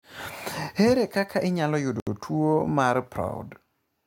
Ere kaka inyalo iyudo tuwo mar Proud?